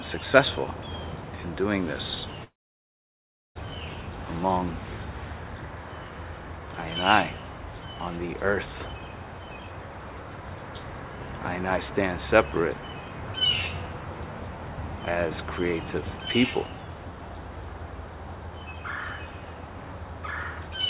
successful in doing this among I on the earth. I and I stand separate as creative people.